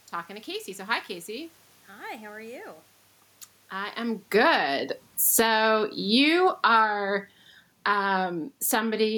talking to Casey. So, hi, Casey. Hi, how are you? I am good. So, you are um, somebody